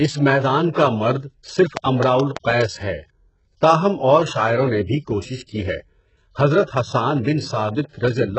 اس میدان کا مرد صرف امرء القیس ہے، تاہم اور شاعروں نے بھی کوشش کی ہے۔ حضرت حسان بن ثابت رضی